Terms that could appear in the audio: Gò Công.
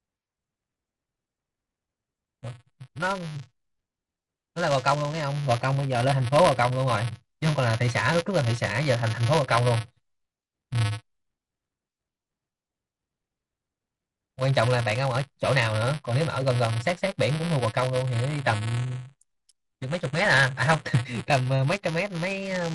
Nó nó là Gò Công luôn đấy ông. Gò Công bây giờ lên thành phố Gò Công luôn rồi. Chứ không còn là thị xã, lúc trước là thị xã giờ thành thành phố Gò Công luôn. Ừ. Quan trọng là bạn ông ở chỗ nào nữa. Còn nếu mà ở gần gần sát sát biển cũng thuộc Gò Công luôn thì nó đi tầm chừng mấy chục mét à. À không, tầm ờ, mấy trăm mét, mấy ờ,